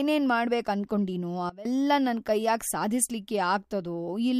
ಏನೇನ್‌ ಮಾಡ್ಬೇಕ್ ಅನ್ಕೊಂಡಿನೊ ಅವೆಲ್ಲಾ ನನ್‌ ಕೈಯಾಗ್ ಸಾಧಸ್ಲಿಕ್ಕಿ ಆಗ್ತದೊ